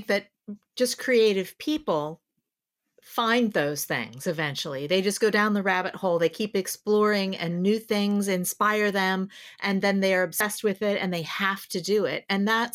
that just creative people find those things eventually. They just go down the rabbit hole. They keep exploring and new things inspire them and then they are obsessed with it and they have to do it. And that's